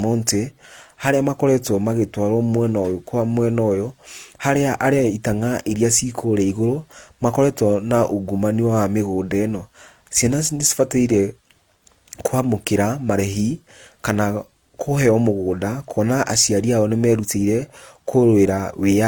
Delmonte harĩa makoretwo magĩtwarwo mwena ũyũ kwa mwena ũyũ, harĩa he itang'a iria ci kũrĩa igũrũ, makoretwo na ungumania wa mĩgũnda ĩno. Ciana nĩcibataire kwamũkĩra marĩhi kana kũheo mũgũnda, kũona aciari ao nĩmerũtĩire kũrũĩra wĩyathi